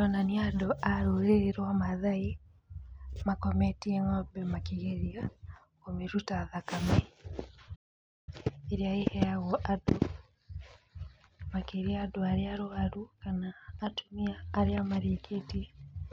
ĩronania andũ a rũrĩrĩ rwa mathai makometie ng'ombe makĩgeria kũmĩruta thakame ĩrĩa ĩheagwo andũ, makĩrĩa andũ arĩa arwaru, kana atumia arĩa marĩkĩtie